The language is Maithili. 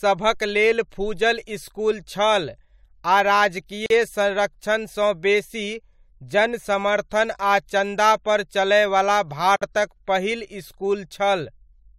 सभकलेल फुजल इसकुल छल आ राजकीय संरक्षणसँ बेसी, जनसमर्थन आ चन्दापर चलयवला भारतक पहिल इसकुल छल।